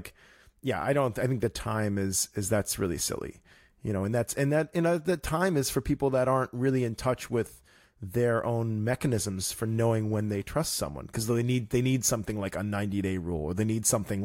yeah, I don't, I think the time is, is that's really silly, you know? And that's, and that, you uh, know, the time is for people that aren't really in touch with, their own mechanisms for knowing when they trust someone because they need they need something like a 90 day rule or they need something